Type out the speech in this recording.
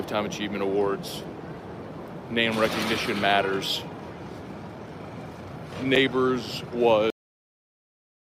lifetime achievement awards. Name recognition matters. Nabers was